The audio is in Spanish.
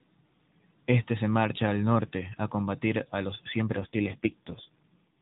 Éste se marcha al norte a combatir a los siempre hostiles pictos.